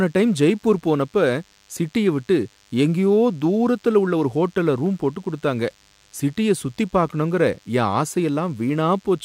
Time Jaipur போனப்ப சிட்டிய விட்டு எங்கயோ தூரத்துல உள்ள ஒரு ஹோட்டல்ல ரூம் போட்டுக் குடுத்தாங்க, சிட்டிய சுத்திப் பார்க்கணும்ங்கிற என் ஆசையெல்லாம் வீணாப் போச்சு.